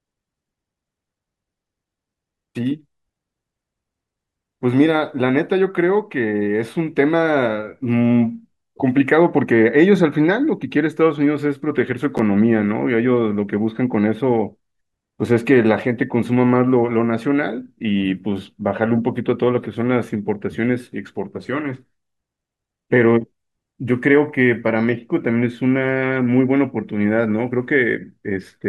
Sí, pues mira, la neta yo creo que es un tema mm, complicado porque ellos al final lo que quiere Estados Unidos es proteger su economía, ¿no? Y ellos lo que buscan con eso, pues es que la gente consuma más lo, lo nacional y pues bajarle un poquito a todo lo que son las importaciones y exportaciones. Pero yo creo que para México también es una muy buena oportunidad, ¿no? Creo que